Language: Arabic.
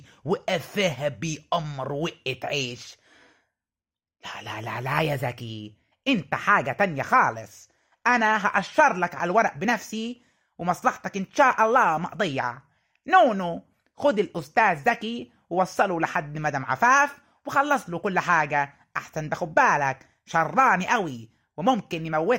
وقفاها بأمر وقت عيش لا لا لا لا يا زكي انت حاجة تانية خالص انا هأشر لك على الورق بنفسي ومصلحتك ان شاء الله مقضية نونو خد الاستاذ زكي ووصله لحد مدام عفاف وخلص له كل حاجة احسن تاخد بالك شراني قوي وممكن يموتك